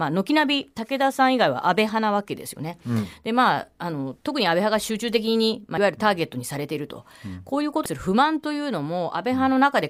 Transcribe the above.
まあ、軒並み武田さん以外は安倍派なわけですよね。でまああの特に安倍派が集中的に、まわゆるターゲットにされていると、こういうことする不満というのも安倍派の中で